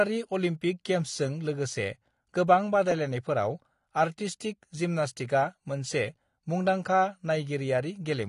Olympic गेम्सजों लोगोसे गोबां बादायलायनायफोराव आर्टिस्तिक जिम्नास्टिकआ मोनसे मुंदांखा नाइगिरियारि गेलेमु।